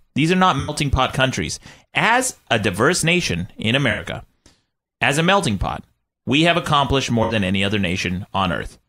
These are not melting pot countries. As a diverse nation in America, as a melting pot, we have accomplished more than any other nation on earth.